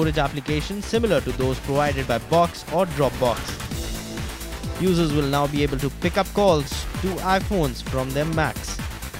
application similar to those provided by Box or Dropbox. Users will now be able to pick up calls to iPhones from their Macs.